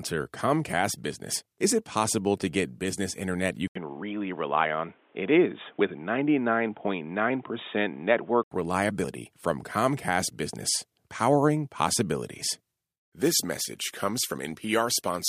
sponsor Comcast Business. Is it possible to get business internet you can really rely on? It is with 99.9% network reliability from Comcast Business, powering possibilities. This message comes from NPR sponsor